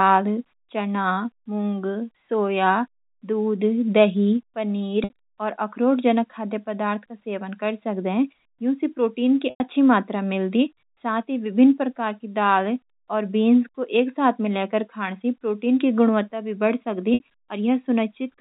दाल, मूँग, छोले, सोया, पनीर, दही, और बादाम, अखरोट जन खाद्य पदार्थों का सेवन करी सक दे। यूंसी आपको प्रोटीन की अच्छी मात्रा मिलदी। साथ ही विभिन्न प्रकार के दाल और अनाज मिलाकर खाएं, ताकि सभी आवश्यक अमीनो एसिड्स मिल सकें। साथ